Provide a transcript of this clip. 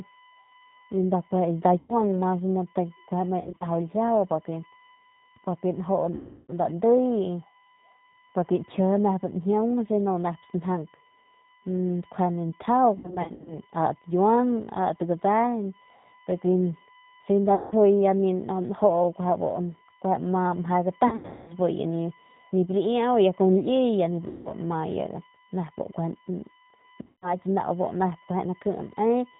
nda lme mas natju ljiaju pa que ljuu nden ndey y gkieje nep njiaun kjuende ma ntjaju nat ikiuan kante si nda ntjui nip ljuu mje gateje con bi liey ya ni nju nma nau nmaip nau bi nek.